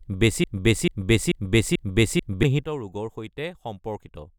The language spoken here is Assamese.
বেছিভাগ অন্তৰ্নিহিত ৰোগৰ সৈতে সম্পৰ্কিত।